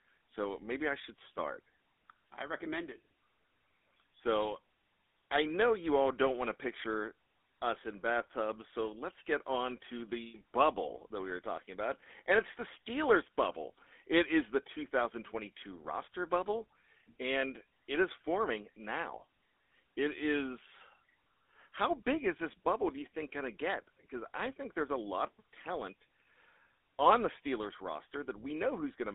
So maybe I should start. I recommend it. So I know you all don't want to picture us in bathtubs. So let's get on to the bubble that we were talking about. And it's the Steelers bubble. It is the 2022 roster bubble, and it is forming now. It is how big is this bubble do you think going to get? Because I think there's a lot of talent on the Steelers roster that we know who's going to